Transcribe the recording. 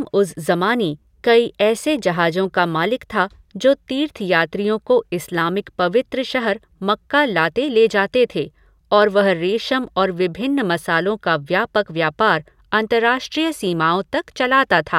उज़ ज़मानी कई ऐसे जहाजों का मालिक था जो तीर्थयात्रियों को इस्लामिक पवित्र शहर मक्का लाते ले जाते थे और वह रेशम और विभिन्न मसालों का व्यापक व्यापार अंतरराष्ट्रीय सीमाओं तक चलाता था।